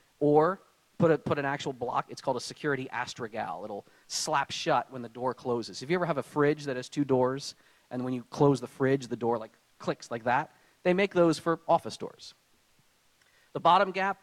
or put, a, put an actual block. It's called a security astragal. It'll slap shut when the door closes. If you ever have a fridge that has two doors, and when you close the fridge, the door like clicks like that, they make those for office doors. The bottom gap,